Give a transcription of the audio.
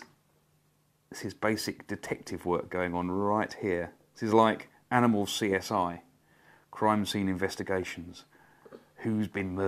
this is basic detective work going on right here. This is like animal CSI, crime scene investigations. Who's been